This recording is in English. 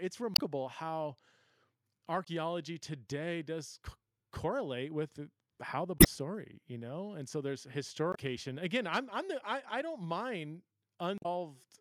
it's remarkable how archaeology today does c- correlate with how the story, you know? And so there's historical verification. Again, I'm, I'm the, I, I don't mind unsolved